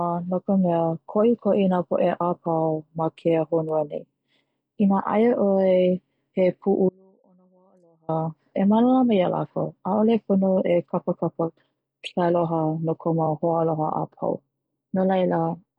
no ka mea, koʻikoʻi na poʻe apau ma keia honua nei, i na aia ʻoe he puʻulu e malama ia lākou, ʻaʻole pono e kapakapa ke aloha no ko mau hoaaloha apau, no laila